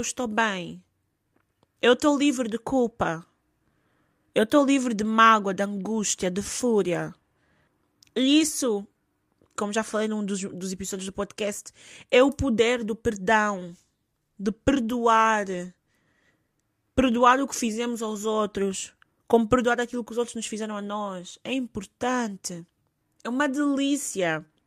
estou bem. Eu estou livre de culpa. Eu estou livre de mágoa, de angústia, de fúria. E isso como já falei num dos, dos episódios do podcast, é o poder do perdão, de perdoar. Perdoar o que fizemos aos outros, como perdoar aquilo que os outros nos fizeram a nós. É importante. É uma delícia.